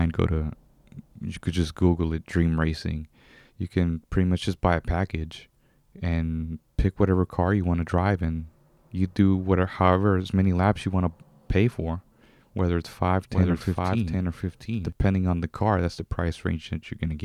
Go to you could just Google it, dream racing. You can pretty much just buy a package and pick whatever car you want to drive, and you do whatever, however, as many laps you want to pay for, whether it's five, ten, or fifteen, depending on the car. That's the price range that you're gonna